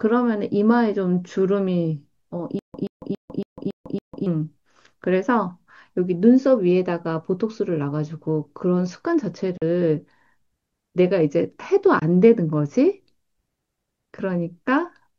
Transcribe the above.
그러면 이마에 좀 주름이, 어, 음, 그래서 여기 눈썹 위에다가 보톡스를 놔가지고 그런 습관 자체를 내가 이제 해도 안 되는 거지. 그러니까